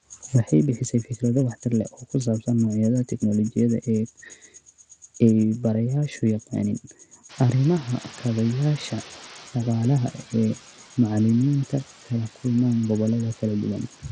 Waxay bixisay fikrado waxtar leh oo ku saabsan noocyada tignoolajiyada ee ay barayaashu yaqaaniin, arrimaha kaabeyaasha dhaqaalaha ee macallimiinta kala kulmaan gobollada kala duwan.